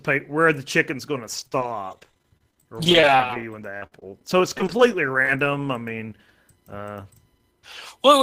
where the chicken's going to stop. Or yeah. Be when the apple. So it's completely random. I mean, uh... well, it